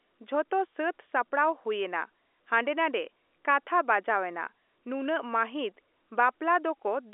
ᱡᱷᱚᱛᱚ ᱥᱟᱹᱛ ᱥᱟᱯᱲᱟᱣ ᱦᱩᱭᱮᱱᱟ ᱦᱟᱸᱰᱮ ᱱᱟᱸᱰᱮ ᱠᱟᱛᱷᱟ ᱵᱟᱡᱟᱣ ᱮᱱᱟ ᱱᱩᱱᱟᱹᱜ ᱢᱟᱹᱦᱤᱛ ᱵᱟᱯᱞᱟ ᱫᱚ ᱠᱚ